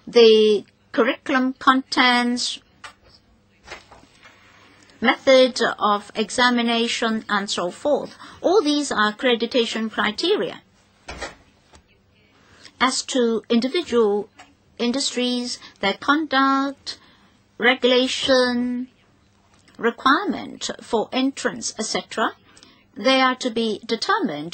the curriculum contents, method of examination, and so forth. All these are accreditation criteria. As to individual industries, their conduct, regulation, requirement for entrance, etc., they are to be determined